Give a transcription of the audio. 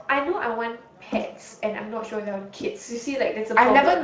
I know I want pets and I'm not sure whether I want kids you see like that's a problem